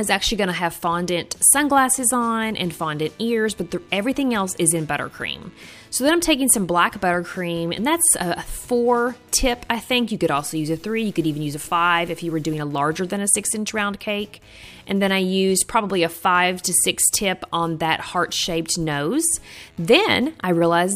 is actually going to have fondant sunglasses on and fondant ears, but everything else is in buttercream. So then I'm taking some black buttercream, and that's a four tip, I think. You could also use a three, you could even use a five five if you were doing a larger than a six inch round cake. And then I used probably a five to six tip on that heart shaped nose. Then I realized